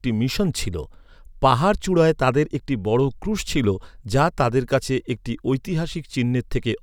Mission ছিল। পাহাড়চূড়ায় তাদের একটি বড় ক্রুশ ছিল, যা তাদের কাছে একটি ঐতিহাসিক চিহ্নের থেকে